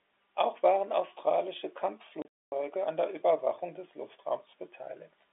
Auch waren australische Kampfflugzeuge an der Überwachung des Luftraums beteiligt.